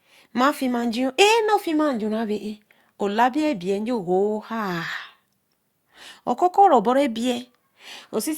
ma fiima nju aa naa re fiima nju be ‘ae’ labii ebii ngor o'h haa okukuru orobi ɛbii osi